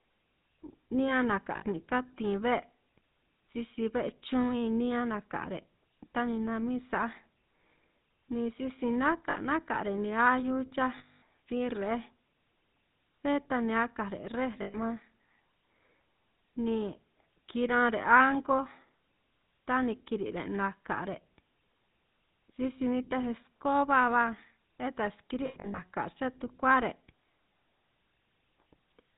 niñan naka' nint katin be', sisi be' chun min niñan naka' re' ta ni namin sa'aj ni sisi naka naka re' ni ahiu chaj, ni min re'ej be ta ni akaj re' re'ej man, ni kiran re' a'ngo ta ni kire' re' naka' re', sisi nitaj eskoba ba bé ta ni skiret naka' chuhua tukua re'.